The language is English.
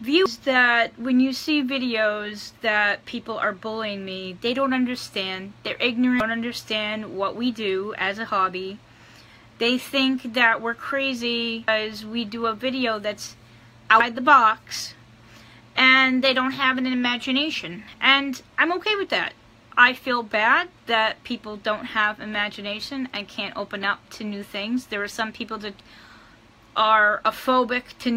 viewers that when you see videos that people are bullying me, they don't understand. They're ignorant. don't understand what we do as a hobby. They think that we're crazy because we do a video that's outside the box and they don't have an imagination. And I'm okay with that. I feel bad that people don't have imagination and can't open up to new things. There are some people that are aphobic to